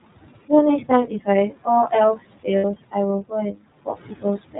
then next time if I all else fails I will go and pop people's